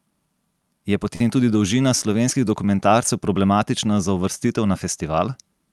Je potem tudi dolžina slovenskih dokumentarcev problematična za uvrstitev na festival?